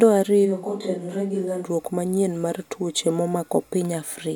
ariyo kotenore gi landruok manyien mar tuoche momako piny Afrika